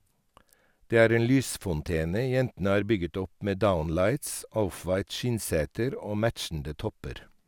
Det er en lysfontene jentene har bygget opp med downlights, offwhite skinnseter og matchende topper.